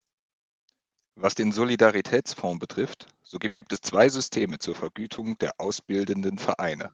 Was den Solidaritätsfonds betrifft, so gibt es zwei Systeme zur Vergütung der ausbildenden Vereine.